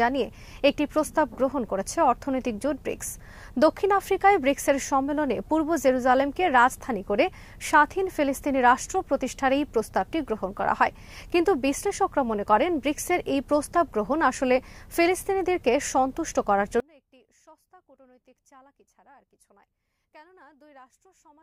জানিয়ে একটি প্রস্তাব গ্রহণ করেছে অর্থনৈতিক জোট ব্রিক্স দক্ষিণ আফ্রিকায় ব্রিক্সের সম্মেলনে পূর্ব জেরুজালেমকে রাজধানী করে স্বাধীন ফিলিস্তিনি রাষ্ট্র প্রতিষ্ঠার এই প্রস্তাবটি গ্রহণ করা হয় কিন্তু বিশ্লেষকরা মনে করেন ব্রিক্সের এই প্রস্তাব গ্রহণ আসলে ফিলিস্তিনিদেরকে সন্তুষ্ট করার জন্য একটি সস্তা কূটনৈতিক চালাকি ছাড়া আর কিছু নয় কেননা দুই রাষ্ট্র